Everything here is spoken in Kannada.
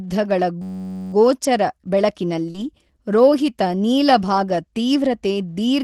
ಯುದ್ದಗಳ ಗೋಚರ ಬೆಳಕಿನಲ್ಲಿ ರೋಹಿತ ನೀಲಭಾಗ ತೀವ್ರತೆ